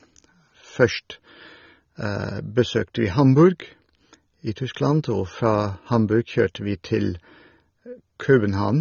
Først besøkte vi Hamburg i Tyskland, og fra Hamburg kjørte vi til København.